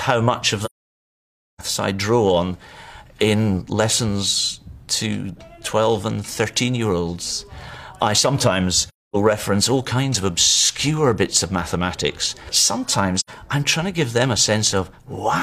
how much of the maths I draw on in lessons to 12 and 13 year olds. I sometimes will reference all kinds of obscure bits of mathematics. Sometimes I'm trying to give them a sense of,